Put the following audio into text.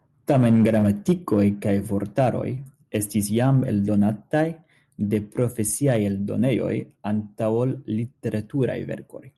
Tamen gramatikoj kaj vortaroj estis jam eldonataj de profesiaj eldonejoj antaŭ ol literaturaj verkoj.